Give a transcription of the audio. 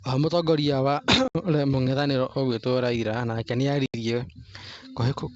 oho mũtongoria wa mung'ethaniro egwĩtwo Raila onake nĩ aririe